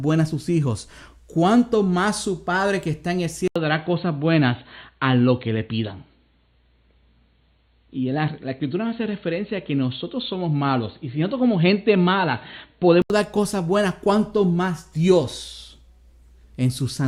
buenas a sus hijos, cuánto más su Padre que está en el cielo dará cosas buenas a lo que le pidan. Y la, escritura hace referencia a que nosotros somos malos. Y si nosotros como gente mala podemos dar cosas buenas, ¿cuánto más Dios en su